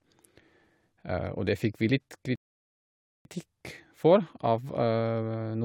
Og det fikk vi litt kritikk for av noen